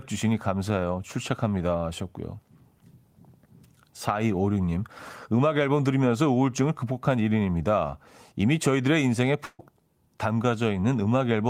주시니 감사해요. 출첵합니다. 하셨고요. 4256님, 음악 앨범 들으면서 우울증을 극복한 1인입니다. 이미 저희들의 인생에 푹 담가져 있는 음악